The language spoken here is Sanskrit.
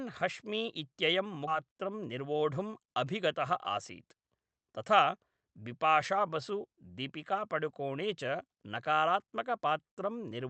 हश्मी इत्ययं मुख्यपात्रं निर्वोढुम् अभिगतः आसीत्, तथा बिपाशा बसु, दीपिका पडुकोणे च नकारात्मकपात्रं